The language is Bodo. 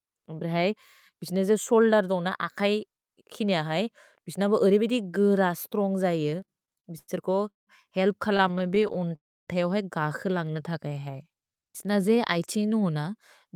भिश्न जे शोउल्देर् दुन्ग आकै किन है। भिश्न बे अर्रे बिदि गर स्त्रोन्ग् जहिअ। भिशर् को हेल्प् खलमे बे ओन्थै ओहे गाक् लन्ग थकै है। भिश्न जे ऐछिन्ग हुन।